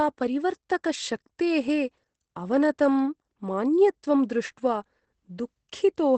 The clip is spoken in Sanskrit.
परिवर्तकशक्तेः अवनतं मान्यत्वं दृष्ट्वा दुःखितोहम्।